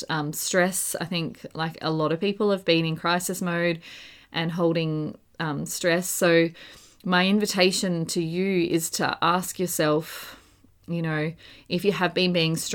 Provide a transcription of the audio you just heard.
um, stress i think like a lot of people have been in crisis mode and holding um, stress so my invitation to you is to ask yourself you know if you have been being